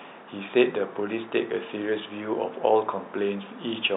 he said the police take a serious view of all complaints each